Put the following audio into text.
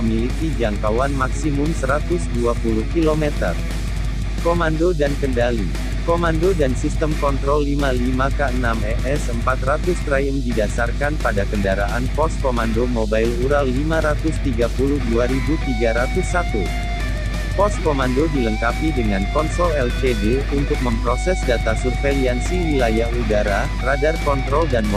memiliki jangkauan maksimum 120 km. Komando dan kendali Komando dan sistem kontrol 55K6ES e 400 Triumph didasarkan pada kendaraan pos Komando Mobile Ural 532301. Pos komando dilengkapi dengan konsol LCD untuk memproses data surveilansi wilayah udara, radar kontrol dan